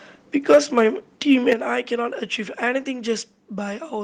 because my team and I cannot achieve anything just by